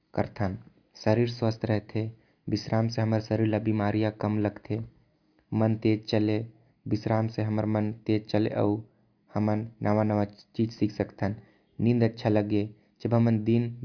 विश्राम शरीर ल स्वस्थ होये म भी मदद